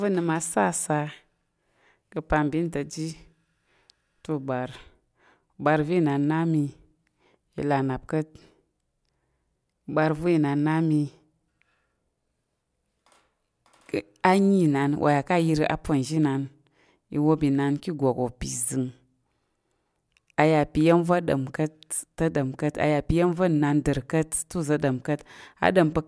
va̱ nnəm "asasa" ka̱ apambin ta̱ ji te ubar. Ubar va̱ inan na mi te i là nnap ka̱t. Ubar va̱ inan na mi a nyi inan, wa ya ka̱ ayər aponzhi inan. I wop inan ka̱ ìgwak wo pa̱ izəng. A yà pa̱ iya̱m va̱ ɗom ka̱t te ɗom ka̱t. A ya pa̱ iya̱m va̱ nnandər ka̱t te u va̱ ɗom ka̱t. A ɗm pa̱